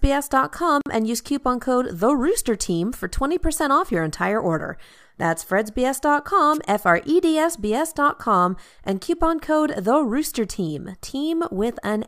fredsbs.com and use coupon code The Rooster Team for 20% off your entire order. That's fredsbs.com, F R E D S B S.com, and coupon code The Rooster Team, team with an